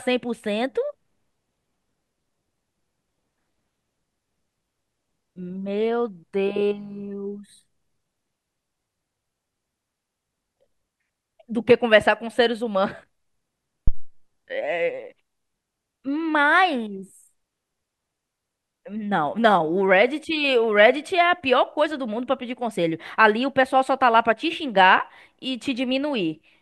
cem por cento. Meu Deus. Do que conversar com seres humanos. É, Mas. Não, não, o Reddit, o Reddit é a pior coisa do mundo pra pedir conselho. Ali o pessoal só tá lá pra te xingar e te diminuir.